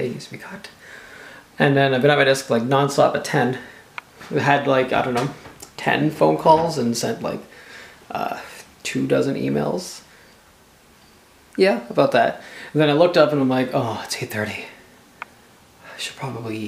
It needs to be cut. And then I've been at my desk like nonstop at 10. We had like, I don't know, 10 phone calls and sent like uh, two dozen emails. Yeah, about that. And then I looked up and I'm like, oh, it's 8.30. I should probably